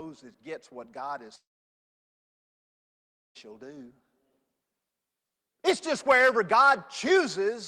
Moses gets what God is will do. It's just wherever God chooses